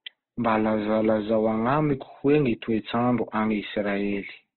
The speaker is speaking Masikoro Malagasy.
Mba lazalazao agnamiko hoe gny toetsandro agny Israely?